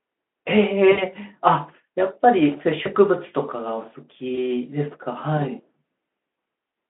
ええあ、やっぱり、そういう植物とかがお好きですかはい。